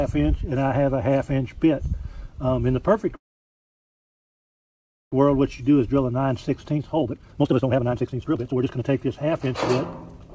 inch and I have a half inch bit. Um, in the perfect world, what you do is drill a 9 16 hole, but most of us don't have a 9 16 drill bit, so we're just going to take this half inch bit,